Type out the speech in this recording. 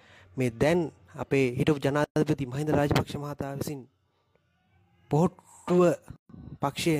මේ දැන් අපේ හිටපු ජනාධපති මහින්ද රාජපක්ෂ මහතා විසින් පොහොට්ටුව පක්ෂයෙන්